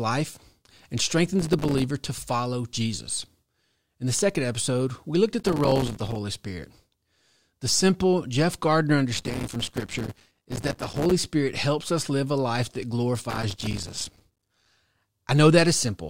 life and strengthens the believer to follow Jesus. In the second episode, we looked at the roles of the Holy Spirit. The simple Jeff Gardner understanding from Scripture is that the Holy Spirit helps us live a life that glorifies Jesus. I know that is simple,